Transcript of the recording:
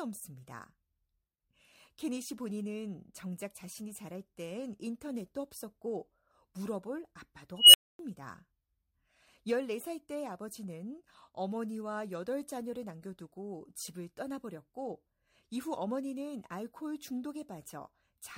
넘습니다. 케니시 본인은 정작 자신이 자랄 땐 인터넷도 없었고 물어볼 아빠도 없었습니다. 14살 때 아버지는 어머니와 8 자녀를 남겨두고 집을 떠나버렸고 이후 어머니는 알코올 중독에 빠져